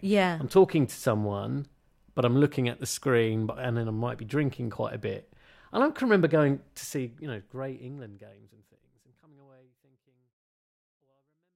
Yeah, I'm talking to someone, but I'm looking at the screen, but and then I might be drinking quite a bit. And I can remember going to see you know great England games and things, and coming away thinking, oh, well, I remember